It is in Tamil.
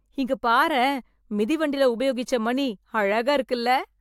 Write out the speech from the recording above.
இங்க பாரேன், மிதிவண்டில உபயோகிச்ச மணி, அழகா இருக்குல்ல.